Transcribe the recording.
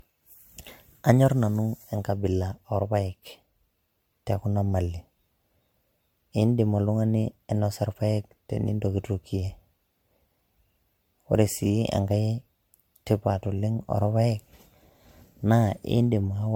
Anyor nanu enkabila orpaek te Kuna Malin, indim oltung'ani ainosa irpaek tenintokitokie. Kore sii enkae tipat oleng' orpaek naa indim aawa